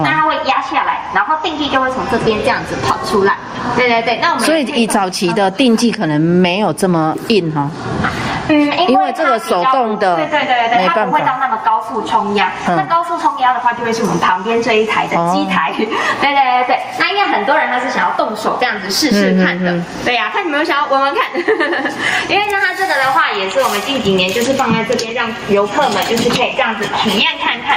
它会压下来，然后定剂就会从这边这样子跑出来。对对对，那我们所以以早期的定剂可能没有这么硬哈。嗯，因为这个手动的。对对对。它不会到那么高速冲压，那高速冲压的话，就会是我们旁边这一台的机台。对对对对，那因为很多人他是想要动手这样子试试看的。对呀，看有们有想要闻闻看。因为像它这个的话，也是我们近几年就是放在这边，让游客们就是可以这样子体验看看。